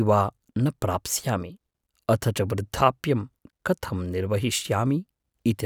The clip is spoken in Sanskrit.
वा न प्राप्स्यामि, अथ च वृद्धाप्यं कथं निर्वहिष्यामि इति